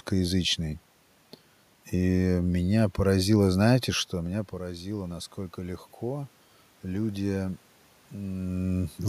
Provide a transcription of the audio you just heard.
русскоязычный, и меня поразило, знаете что, меня поразило, насколько легко люди